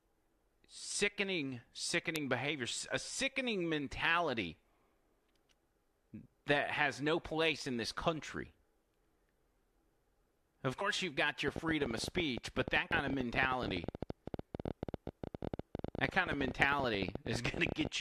sickening sickening behavior a sickening mentality that has no place in this country. Of course, you've got your freedom of speech, but that kind of mentality, that kind of mentality is going to get